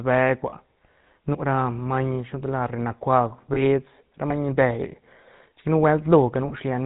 beuk ah nu ra maiñ shilo tan la rena cuauj bets ra maiñ de e chic nubuelt lo ga nu shilia